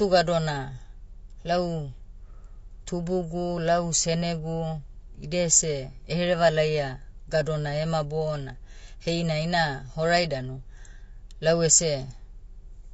gado na, lau, tubugu lau senegu, idia ese, ehereva laia gadona ema bona, heina ina horai danu, lau ese,